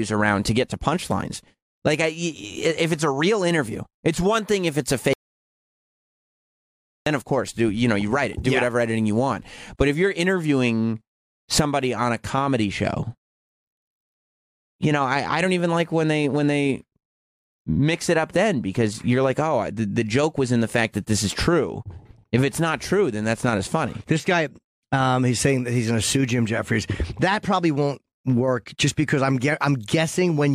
around to get to punchlines. Like, I, if it's a real interview, it's one thing if it's a fake then of course, do you know, you write it, do yeah. whatever editing you want. But if you're interviewing somebody on a comedy show. You know, I, I don't even like when they when they mix it up then because you're like, oh, the, the joke was in the fact that this is true. If it's not true, then that's not as funny. This guy, um, he's saying that he's going to sue Jim Jeffries. That probably won't work just because I'm ge- I'm guessing when